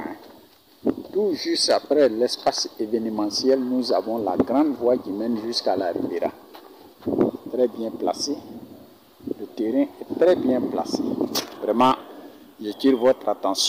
Hein juste après l'espace événementiel, nous avons la grande voie qui mène jusqu'à la Riviera. Très bien placé. Le terrain est très bien placé. Vraiment, je tire votre attention